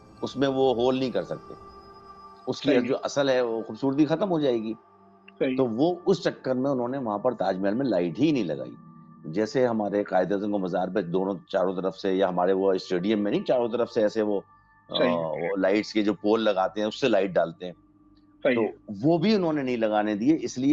उसमें वो होल नहीं कर सकते उसकी जो असल है वो खूबसूरती खत्म हो जाएगी तो वो उस चक्कर में उन्होंने वहां पर ताजमहल में लाइट ही नहीं लगाई जैसे हमारे कायद अजम को मज़ार पे दोनों चारों तरफ से या हमारे वो स्टेडियम में नहीं चारों तरफ से ऐसे वो, वो लाइट्स के जो पोल लगाते हैं उससे लाइट डालते हैं तो वो भी उन्होंने नहीं लगाने दिए इसलिए